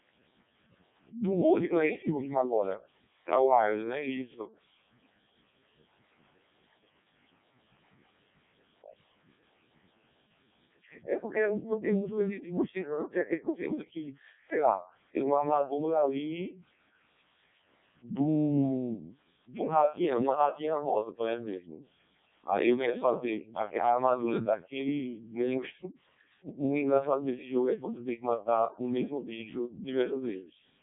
Do Word para esse último agora, para o Wild, né? Isso. É porque o conteúdo ele de Monster Hunter é aquele conteúdo que, sei lá, tem uma armadura ali do de um ratiã, uma ratinha rosa, por exemplo. Aí eu quero fazer a, a armadura daquele monstro. O, o engraçado desse jogo é que você tem que matar o mesmo bicho diversas vezes.